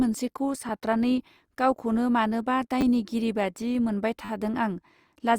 मोनसेखौ सात्रानै गावखौनो मानोबा दायनि गिरिबादि मोनबायथादों आं